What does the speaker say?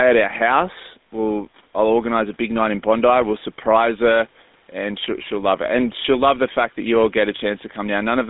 at our house. We'll I'll organise a big night in Bondi. We'll surprise her and she'll, she'll, love it. And she'll love the fact that you all get a chance to come down. None of